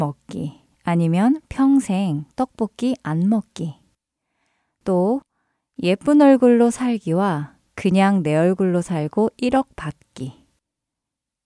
먹기 아니면 평생 떡볶이 안 먹기 또 예쁜 얼굴로 살기와 그냥 내 얼굴로 살고 1억 받기